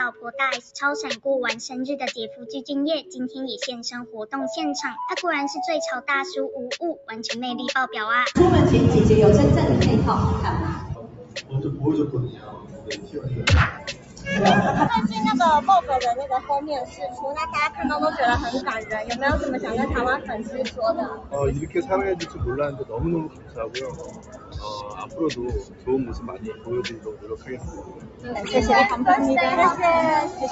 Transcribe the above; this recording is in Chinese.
老婆大 S 超闪过完生日的姐夫鞠俊祎今天也现身活动现场，他果然是最潮大叔无误，完全魅力爆表啊！出门前姐姐有真正的内耗。最近那个 BOB 的那个封面释出，那大家看到都觉得很感人，有没有什么想跟？ 어, 이렇게 사랑해 줄줄 몰랐는데 너무너무 감사하고요. 어, 앞으로도 좋은 모습 많이 보여드리도록 노력하겠습니다. 네, 아, 감사합니다.